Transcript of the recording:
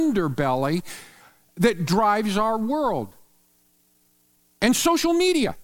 underbelly that drives our world. And social media.